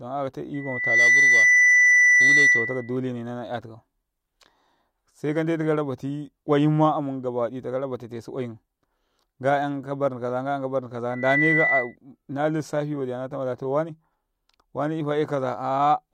don akata iko matala burba fulai cautaka dolene amun kasifa tabu oyum ngayam kabar kaza nga yam kabarni kaza ndeneka nalissfi wadiya na tamada to wane wane ifa eka kaza